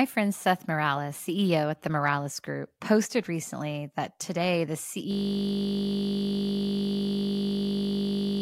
friend Seth Morales, CEO at the Morales Group, posted recently that today the CEO